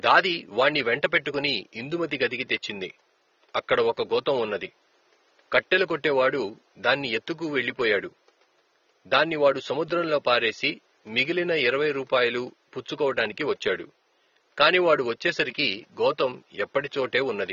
దాది వాణ్ణి వెంట పెట్టుకుని ఇందుమతి గదికి తెచ్చింది. అక్కడ ఒకగోతం ఉన్నది. కట్టెలుకొట్టెవాడు దాన్ని ఎత్తుకు వెళ్లి పోయాడు. దాన్ని వాడు సముద్రంలో పారేసి, మిగిలిన ఇరవై రూపాయలూ పుచ్చుకోవటానికి వచ్చాడు. కాని వాడు వచ్చేసరికి గోతం ఎప్పటిచోటేవున్నది.